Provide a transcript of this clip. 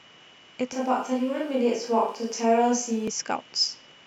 It's about thirty one minutes' Walk to Terror Sea Scouts